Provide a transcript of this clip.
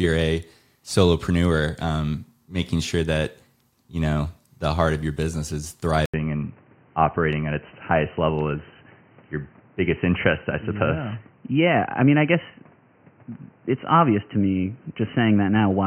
you're a solopreneur, um, making sure that, you know, the heart of your business is thriving and operating at its highest level is your biggest interest, I suppose. Yeah. yeah. I mean, I guess it's obvious to me just saying that now why